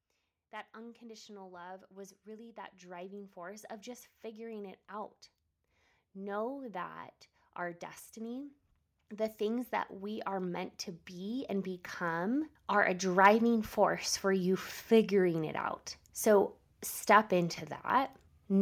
That unconditional love was really that driving force of just figuring it out. Know that our destiny, the things that we are meant to be and become, are a driving force for you figuring it out. So step into that.